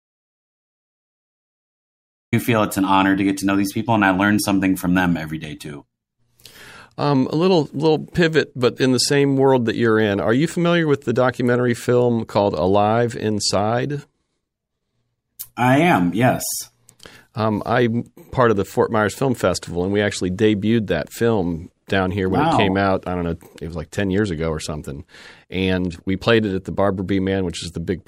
do feel it's an honor to get to know these people, and I learn something from them every day too. Um, a little little pivot, but in the same world that you're in. Are you familiar with the documentary film called Alive Inside? I am. Yes. Um, I'm part of the Fort Myers Film Festival, and we actually debuted that film down here when wow. it came out. I don't know, it was like 10 years ago or something. And we played it at the Barbara B. Mann, which is the big